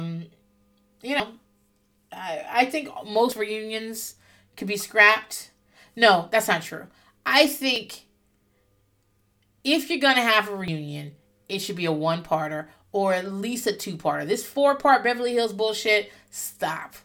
you know, I, I think most reunions could be scrapped. No, that's not true. I think if you're going to have a reunion, it should be a one parter or at least a two parter. This four part Beverly Hills bullshit, stop.